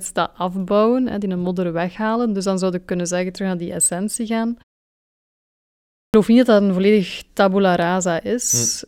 dat afbouwen, en die een modder weghalen. Dus dan zou ik kunnen zeggen, terug naar die essentie gaan. geloof niet dat dat een volledig tabula rasa is.